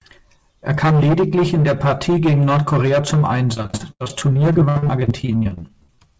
Er kam lediglich in der Partie gegen Nordkorea zum Einsatz; Das Turnier gewann Argentinien.